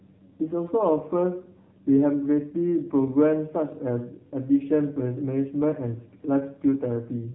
its also offers rehabilitative programme such as addiction management and life skill therapy